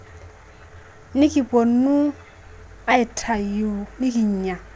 nikipuonu aitayu nikinya